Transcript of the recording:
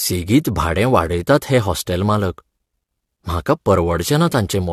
सेगीत भाडें वाडयतात हे हॉस्टेल मालक, म्हाका परवडचेना तांचें मोल.